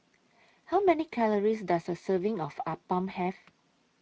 How Many Calories Does A Serving of Appam Have